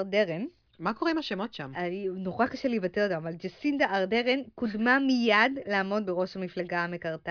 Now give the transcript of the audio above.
ארדרן, מה קורה עם השמות שם? אני, נורא קשה להיבטא אותם, אבל ג'סינדה ארדרן קודמה מיד לעמוד בראש המפלגה המקרטעת,